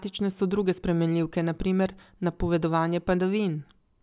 so druge spremenljivke, na primer napovedovanje padavin.